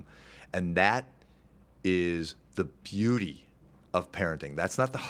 and that is the beauty of parenting. That's not the